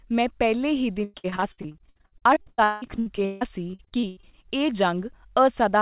ਮੈਂ ਪਹਿਲੇ ਹੀ ਦਿਨ ਕਿਹਾ ਸੀ, ਅੱਠ ਤਾਰੀਖ਼ ਨੂੰ ਕਿਹਾ ਸੀ ਕਿ ਇਹ ਜੰਗ ਅਸਾਧਾਰਨ